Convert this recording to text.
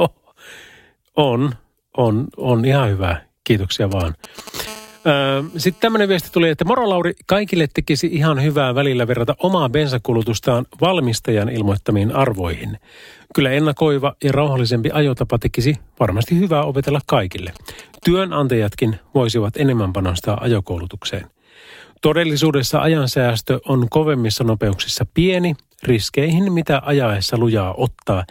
no, on, on, on ihan hyvää. Kiitoksia vaan. Öö, Sitten tämmöinen viesti tuli, että moro Lauri, kaikille tekisi ihan hyvää välillä verrata omaa bensakulutustaan valmistajan ilmoittamiin arvoihin. Kyllä ennakoiva ja rauhallisempi ajotapa tekisi varmasti hyvää opetella kaikille. Työnantajatkin voisivat enemmän panostaa ajokoulutukseen. Todellisuudessa ajansäästö on kovemmissa nopeuksissa pieni, riskeihin mitä ajaessa lujaa ottaa.